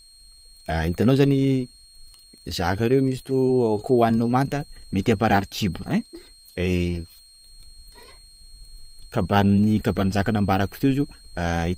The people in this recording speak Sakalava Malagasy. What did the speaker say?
Hitanao zany, zaka reo iz- trop koa hoaninao manta mety hamparary kibo, ein! kabarin'ny kabarin-jaka nambarako teo zao: